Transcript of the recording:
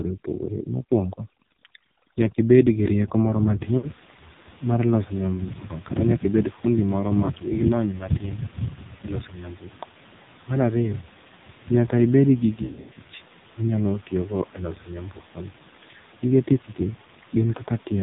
opogore .Mokuongo nyakibedgi rieko moro matin mar loso nyamburko kata nyakibed fundi moro ma nigi lony matin e loso nyamburko. Mar ariyo nyaka ibedgi gige tich minyalotiyogo e loso nyamburkono. Gige tich gi gin kaka tiend